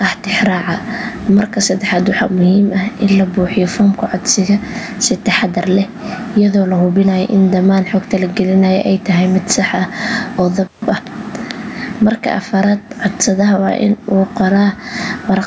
ee , iyafo lahubinayo in daman hogta lagainayo ay tahay mid sah oo daab ah, marka afarat codsadaha wa in uu qoraa ,